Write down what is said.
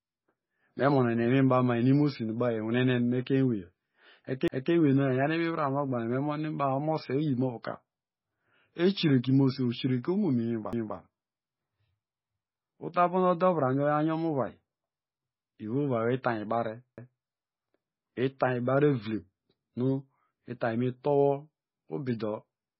me munone inwibaw ma mu inum nu imomosi nubaw enwunenen mu ekeiny ekeiny ewey, ekeiny we nayo enyanu imivram nu ogbangine omomosi oyi- imovuka eshireke imomosi oshireke omo mu inwibaw uta vonu ode ọvramyo uyon mu uvom uvai ivom uvayo muvay, ivom uvaywo itary ibara, itary ibare vlev nu iyary mi towo ubido